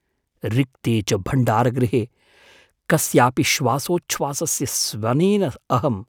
रिक्ते च भण्डारगृहे कस्यापि श्वासोच्छ्वासस्य स्वनेन अहं